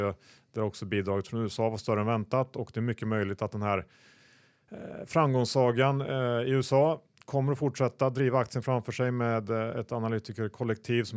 eh, där också bidraget från USA var större än väntat och det är mycket möjligt att den här eh, framgångssagan eh, i USA kommer att fortsätta driva aktien framför sig med ett analytikerkollektiv som